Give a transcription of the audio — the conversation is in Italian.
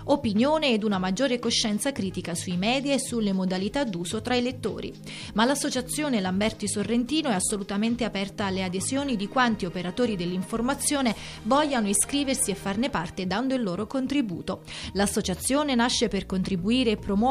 opinione ed una maggiore coscienza critica sui media e sulle modalità d'uso tra i lettori. Ma l'associazione Lamberti Sorrentino è assolutamente aperta alle adesioni di quanti operatori dell'informazione vogliano iscriversi e farne parte dando il loro contributo. L'associazione nasce per contribuire e promuovere